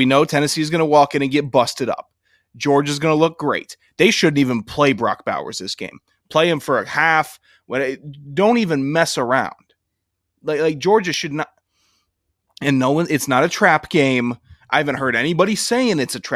know Tennessee is going to walk in and get busted up. is going to look great. They shouldn't even play Brock Bowers this game. Play him for a half. Eh, don't even mess around. Like, like Georgia should not and no one it's not a trap game i haven't heard anybody saying it's a trap